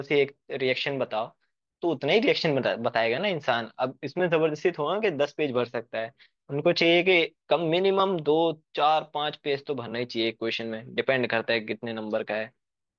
सी एक रिएक्शन बताओ तो उतना ही रिएक्शन बता, बताएगा ना इंसान अब इसमें जबरदस्ती थोड़ा ना कि दस पेज भर सकता है उनको चाहिए कि कम मिनिमम दो चार पांच पेज तो भरना ही चाहिए क्वेश्चन में डिपेंड करता है कितने नंबर का है